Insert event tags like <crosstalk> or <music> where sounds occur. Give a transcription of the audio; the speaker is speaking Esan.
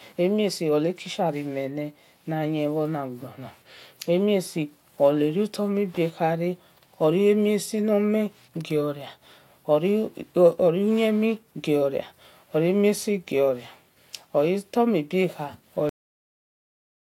Emihiesi oghi ka mhele bhor na gbona <noise> emhiesi ori otormhu bu khami re orie mi normegioria orie oyemigiori